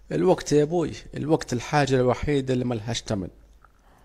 الوقت يا بوي، الوقت الحاجة الوحيدة الي ملهاش تمن